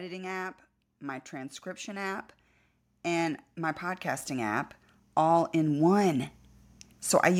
editing app my transcription app, and my podcasting app all in one. So I use